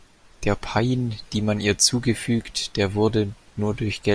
Der Pein, die man ihr zugefügt, der werde nur durch